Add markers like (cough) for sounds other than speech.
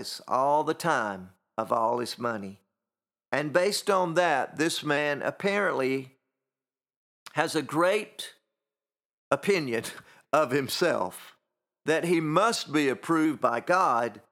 all the time of all his money. And based on that, this man apparently has a great opinion (laughs) of himself that he must be approved by God